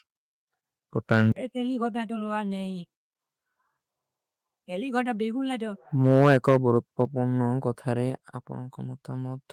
ପୁଟାନ ଯେ ତେଲୀ। ଗଡା ତୋଲଵା ନହୀଂ ତେଲୀ ଗଡା ବେଖୁନ ଲଡୋ। ମୁଝେ ଏକ ବୁରୁତ୍ପା ପୁନ୍ଣୋଂ କୋ ଥାରେ ଆପକୋ ମୁଠା